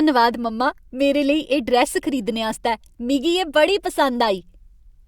धन्नवाद, मम्मा! मेरे लेई एह् ड्रैस्स खरीदने आस्तै, मिगी एह् बड़ी पसंद आई।